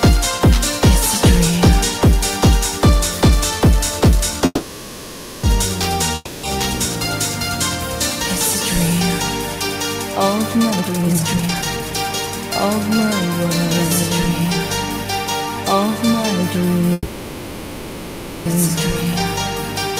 of my dream, it's a dream of my world.